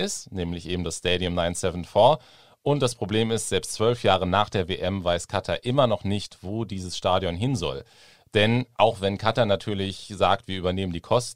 ist, nämlich eben das Stadium 974. Und das Problem ist, selbst zwölf Jahre nach der WM weiß Katar immer noch nicht, wo dieses Stadion hin soll. Denn auch wenn Katar natürlich sagt, wir übernehmen die Kosten,